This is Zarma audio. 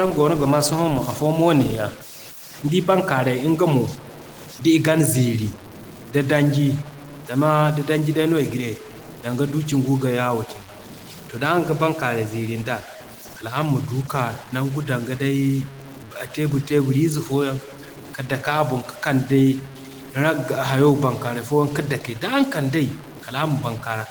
araŋ goono ga maa sohõ mo afo mo neeya. Nidi bankaaray nga mo d'i gan ziiri nda danji, zama da danji day no iga ne danga yawo cine. To da araŋ ga bankaaray ziiri nda, kala araŋ ma du k'a nangu danga day tebur tebur ize fo yaŋ ka dake a boŋ ka kande ragga hayo bankaaray fo yaŋ ka dake. Da araŋ kandey, kala araŋ ma bankaara